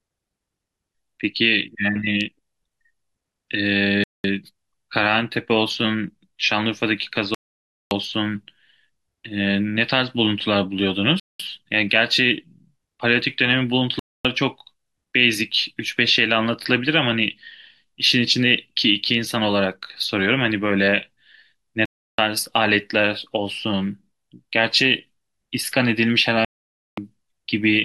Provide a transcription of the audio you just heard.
Peki yani e, Karahantepe olsun, Şanlıurfa'daki kazı olsun e, ne tarz buluntular buluyordunuz? Yani gerçi paleolitik dönemin buluntuları çok basic üç beş şeyle anlatılabilir ama hani işin içindeki iki insan olarak soruyorum. Hani böyle ne tarz aletler olsun. Gerçi iskan edilmiş herhangi gibi